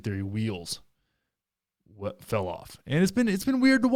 theory wheels what fell off. And it's been it's been weird to